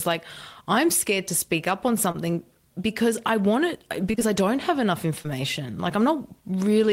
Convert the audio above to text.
like I'm scared to speak up on something because I want it because I don't have enough information. Like I'm not really